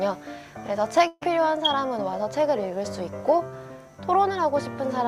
그래서 책이 필요한 사람은 와서 책을 읽을 수 있고 토론을 하고 싶은